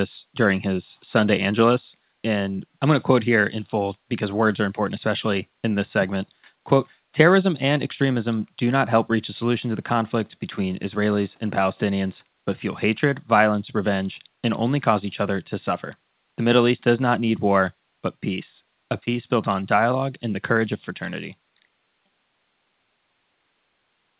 this during his Sunday Angelus. And I'm going to quote here in full because words are important, especially in this segment. Quote Terrorism and extremism do not help reach a solution to the conflict between Israelis and Palestinians, but fuel hatred, violence, revenge, and only cause each other to suffer. The Middle East does not need war, but peace, a peace built on dialogue and the courage of fraternity and the patriarchs and heads of churches